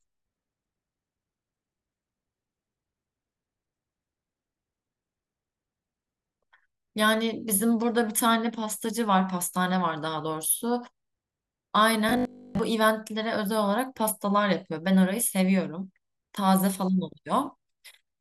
Yani bizim burada bir tane pastacı var, pastane var daha doğrusu. Aynen e, bu eventlere özel olarak pastalar yapıyor. Ben orayı seviyorum. Taze falan oluyor.